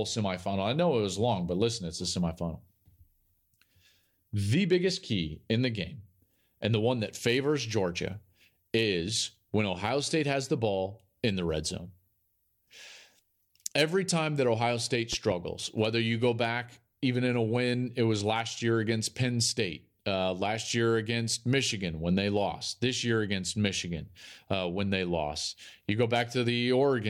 semifinal. I know it was long, but listen, it's a semifinal. The biggest key in the game, and the one that favors Georgia, is when Ohio State has the ball in the red zone. Every time that Ohio State struggles, whether you go back even in a win, it was last year against Penn State, uh, last year against Michigan when they lost, this year against Michigan uh, when they lost. You go back to the Oregon